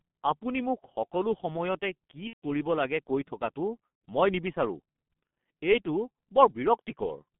আপুনি মোক সকলো সময়তে কি কৰিব লাগে কৈ থকাটো মই নিবিচাৰোঁ। এইটো বৰ বিৰক্তিকৰ।